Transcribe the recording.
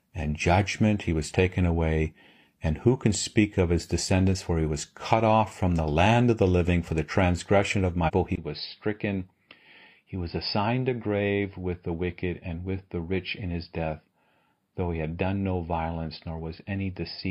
and judgment he was taken away. And who can speak of his descendants? For he was cut off from the land of the living for the transgression of my people. He was stricken. He was assigned a grave with the wicked and with the rich in his death, though he had done no violence, nor was any deceit